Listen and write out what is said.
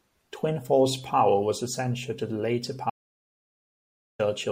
Twin Falls power was essential to the later power Churchill